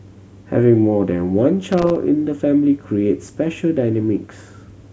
having more than one child in the family creates special dynamics